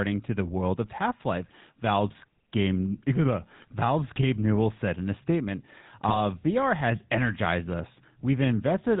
to the world of Half Life, Valve's game Valve's Gabe Newell said in a statement, uh, "VR has energized us. We've invested